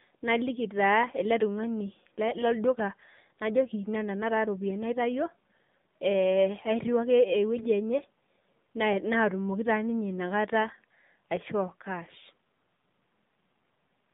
naliki taa ele tungani lolduka ajo nena taa ropiyiani naitayio atipika ewueji enyenaatumoki taa ninye ina kata aishoo cash